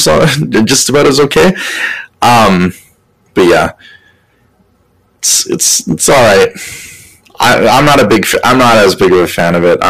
on just about as okay. Um, but yeah, it's it's it's all right. I, I'm not a big fa- I'm not as big of a fan of it.